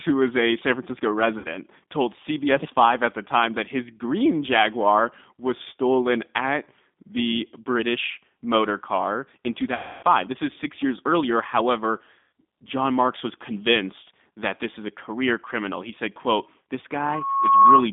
who was a San Francisco resident, told CBS 5 at the time that his green Jaguar was stolen at the British motor car in 2005. This is six years earlier. However, John Marks was convinced that this is a career criminal. He said, quote, this guy is really